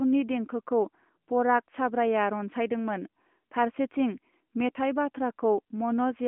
देंखोखौ पराग छाबड़ाया रनसायदोंमोन, फारसेथिं मेथाइ बाथ्राखौ म'न'ज